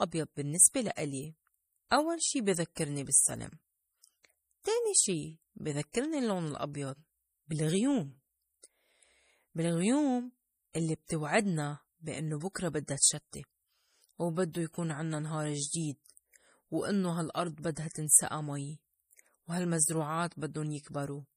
الأبيض بالنّسبة لإلي أول شي بيذكّرني بالسلام، تاني شي بيذكّرني اللّون الأبيض بالغيوم بالغيوم الّي بتوعدنا بي إنّو بُكرا بدّا تشتّي وبدّو يكون عِنّا نهار جديد وإنّو هالأرض بدها تنسقى مي وهالمزروعات بدُّن يكبرو